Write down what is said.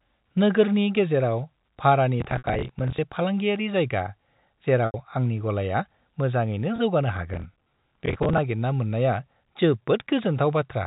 नोगोरनि गेजेराव भारानि थाखाय मोनसे फालांगियारि जायगा जेराव आंनि गलाया मोजाङैनो जौगानो हागोन बेखौ नागिरना मोननाया जोबोद गोजोनथाव बाथ्रा।